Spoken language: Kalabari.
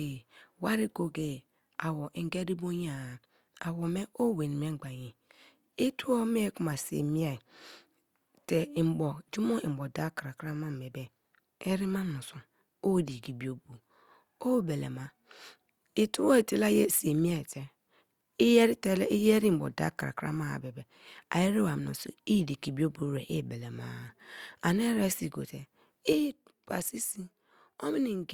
wari go- go-e wari go- go e ewo ngeri bo nye a, awo me o weni mengba ye. l tuo me kuma sii miete jubo juma mbo diaa kra krakrama bebe erema menso o dikibiobu, obelema itue etela yesii mie te iyeri tele iyeri mbo daa krakra ma-a bebe ariba menso iidikibiobu wra iibelema-a ani eresi gote i pasisi omni